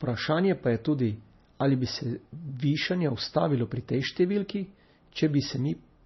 Vprašanje pa je tudi, ali bi se višanje ustavilo pri tej številki, če bi se mi